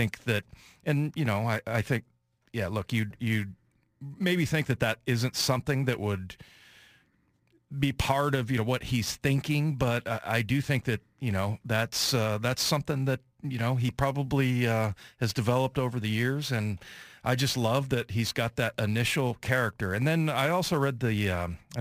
think that and you know, I, I think yeah, look, you you maybe think that that isn't something that would be part of you know what he's thinking, but I, I do think that you know that's uh, that's something that you know he probably uh, has developed over the years, and I just love that he's got that initial character. And then I also read the uh, I don't